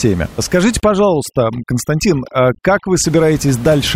семя. Скажите, пожалуйста, Константин, а как вы собираетесь дальше